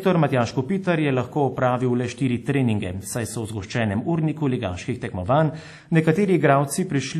Matjaž Kopitar je lahko opravil le štiri treninge, saj so v zgoščenem urniku ligaških tekmovanj nekateri igralci prišli